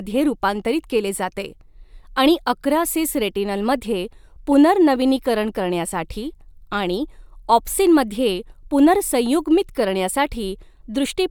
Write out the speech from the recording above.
रूपांतरित केले जाते आणि अकरा सिस रेटिनलमध्ये पुनर्नवीनीकरण करण्यासाठी आणि ऑप्सिनमध्ये पुनर्संयुग्मित करण्यासाठी दृष्टिपटल